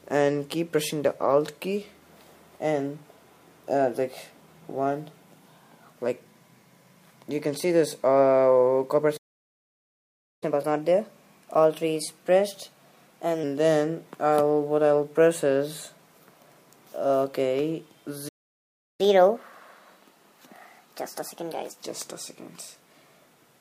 and keep pressing the alt key and uh, like one like you can see this uh, copper symbol is not there All 3 is pressed and then I'll what I'll press is okay 0 just a second guys just a second